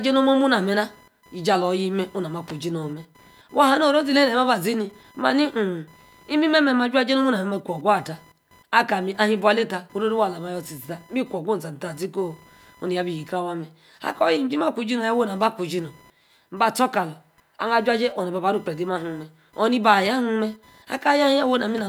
nomu. na memah. iji alor yeem meh. nami aku. iji nor meh. waa no-oro zi lay neyi meh aba ziney ma yaa ní hem, imimem meh ma-aja-jie no-muma meh. mi-kwogu-ah tah. aka-mi-ibu alay tah. orori. waah alami ayor/meh. kwo-go nta ziko. oh yabí shí-krie awaa meh. akor yeem jim ma aku iji. nor. mba astor kalor. ahía aju-aj̀ie oh ni ba. aru-ikplede akeem orr ni ba aya heem meh. aka. yor yaa. woyi. nami mme